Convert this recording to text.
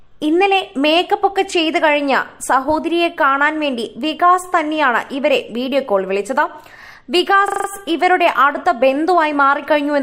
ഇന്നലെ മേക്കപ്പ് ഒക്കെ ചെയ്തു കഴിഞ്ഞ സഹോദരിയെ കാണാൻ വേണ്ടി വികാസ് തന്നെയാണ് ഇവരെ വീഡിയോ കോൾ വിളിച്ചത് വികാസ് ഇവരുടെ അടുത്ത ബന്ധുവായി മാറിക്കഴിഞ്ഞുവെന്ന്